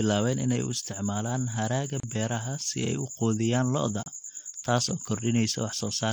bilaabeen inay u isticmaalaan hadhaaga beeraha si ay u quudiyaan lo'da, taas oo kordhinaysa wax-soosaarka